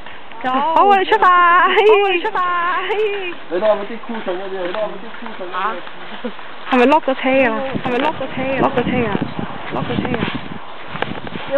走。好，我哋出发。你睇下有冇啲箍上嗰啲啊？嚇！係咪碌咗車啊？碌咗車啊！